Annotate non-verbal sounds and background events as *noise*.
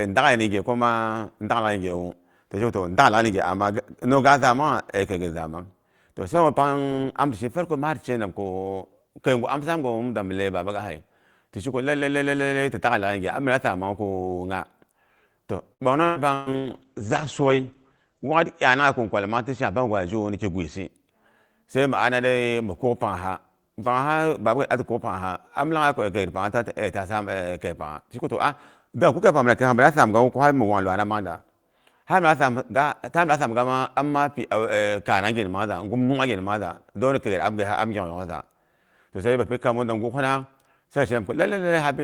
dak ghe ni ghe ko kuma ndak'ghi laghai nighe ama no gaak zamangha? Sheko e keigyit zamang toh sabo pang *unintelligible* te sheko keigh am saam gawu da mi lei baba gahe. Mi ta zheko lele ti tak'ghelaghai ni ghe am samanghu ko ngha. Toh ɓongnonghe pang zak soi guk wangyet iyanangha kin kwal ma mang ti shaam pangu gwa zhehu ni ki gwisi. Sai mi ana dei mi kuk panghala, baba gyit ati kuk panghaha. Am lagha? Ko e keigit pangha ti aye ta saam kaipang ngha. Am sheko a danghi kuk keipang mina. keipang bina saam ghawu har mi wanglnana mang da. Ha bilak saam ta, a ta bim sam gam mapi aure gin mang da. Dole keighit am ngyonghoyong za. Toh sai bapi kamu da ngmk hana sai a hi shena ko lalle lalle